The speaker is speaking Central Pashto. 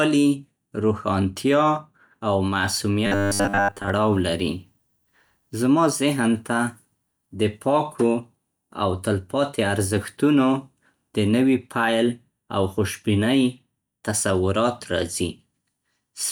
روښانتیا او معصومیت سره تړاو لري. زما ذهن ته د پاکو او تل پاتې ارزښتونو، د نوې پیل او خوشبینۍ تصورات راځي.